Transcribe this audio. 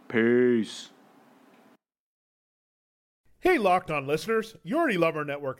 peace. Hey, Locked On listeners, you already love our network